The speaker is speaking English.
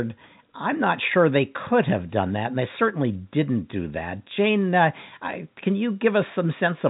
I'm not sure they could have done that, and they certainly didn't do that. Jane, uh, I, can you give us some sense